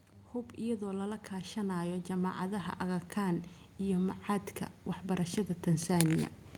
hub, iyada oo lala kaashanayo Jaamacadda Aga Khan iyo Machadka Waxbarashada Tansaaniya.